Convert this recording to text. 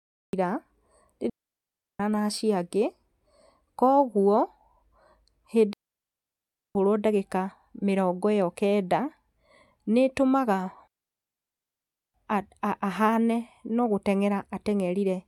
mũbira rĩrĩa nacio angĩ, koguo hĩndĩ ũrahũrwo ndagĩka mĩrongo ĩyo kenda, nĩtũmaga a ahane no gũtengera atengerire